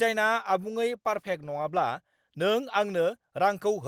डिजाइनआ आबुङै पार्फेक्ट नङाब्ला, नों आंनो रांखौ